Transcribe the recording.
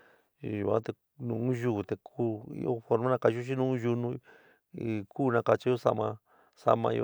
yuan te nu in yuú te ku ɨó forma nakachaó xi nu in yunú i, kuú nakachayo in sa'ama sa'amayo